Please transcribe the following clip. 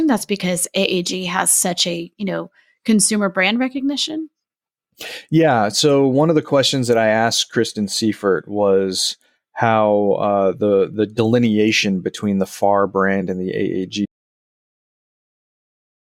that's because AAG has such a, you know, consumer brand recognition. Yeah. So one of the questions that I asked Kristen Sieffert was how uh, the the delineation between the FAR brand and the AAG